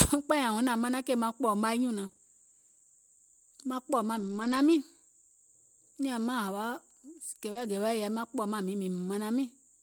wuŋ nȧŋ manaŋ kèè kpɔ̀ɔ̀ mai nyùnaŋ, maŋ kpɔ̀ɔ̀ maŋ mȧnȧŋ miìŋ nìȧŋ maŋ hȧwa gɛ̀wɛgɛ̀ɛɛ̀ yɛi, maŋ kpɔ̀ɔ̀ maŋ mìŋ mȧnȧŋ miìŋ,